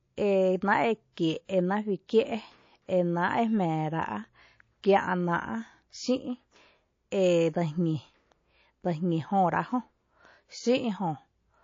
enáa’ ekiee’ enáa’ juí kié’ e náa’ e jmⱥⱥ ra’ kia’ ná’a’ xï’ edse jñi, dse jñi jörá’ jö, xï’ jö